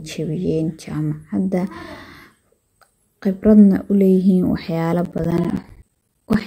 jibiyeen jaamacad, qibradna u leeyihiin waxyaala badan.